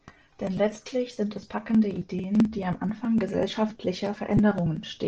Denn letztlich sind es packende Ideen, die am Anfang gesellschaftlicher Veränderungen